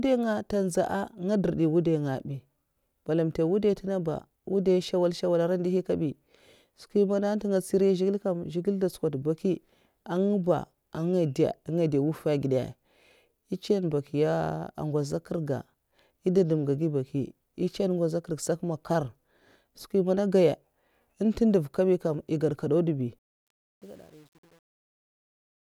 wudainga nte nza nga dirdyi wudainga bi, balnta wudai'ntenga ba wudai ehn nshwal'nshawal ara ndihi kabi skwi man è ntè nga tsirin ya zhigilè kam zhigilè da ntskwoda baki en nguba an nga deu anga duo nwufè agide'a, chwan bakiya ngwoza an kre ga, eh da dumga agi baki, eh chan ngwaza krga sak makar'skwi mana ahgaya un ntu ndev ga kabi kam eh gad'kadau dubi'eh gada arai zhigile an ntakahaya avasa kabi kam